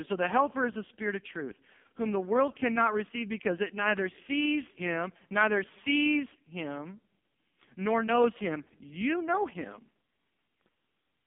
So the helper is the Spirit of truth, whom the world cannot receive because it neither sees him, neither sees him, nor knows him. You know him